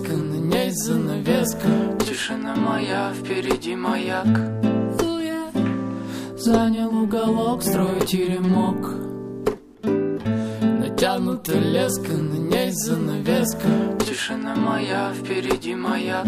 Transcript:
на ней занавеска Тишина моя, впереди маяк Занял уголок, строю теремок Натянута леска, на ней занавеска Тишина моя, впереди маяк